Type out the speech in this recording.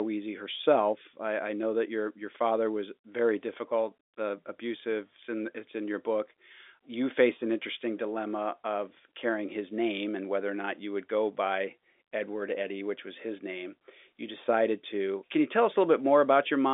easy herself. I, I know that your your father was very difficult, uh, abusive. It's in, it's in your book. You faced an interesting dilemma of carrying his name and whether or not you would go by Edward Eddie, which was his name. You decided to. Can you tell us a little bit more about your